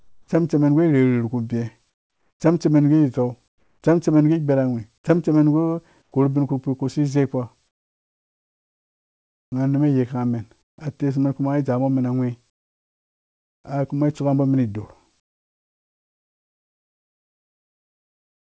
tsam itsimen gu rhyrherhe ku bewe tsam itsimen gu iveu tsam itsi men gu gbaragwi tsam tsimen gu korhu ubcinkpi su zeikpo ngha num aiyikangha men atesmen kuma ai dzabo men agwi a kuma ai isuka bo men idor,